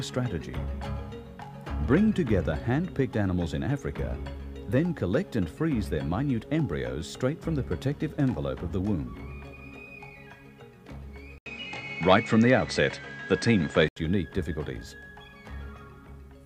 strategy. Bring together hand-picked animals in Africa, then collect and freeze their minute embryos straight from the protective envelope of the womb. Right from the outset, the team faced unique difficulties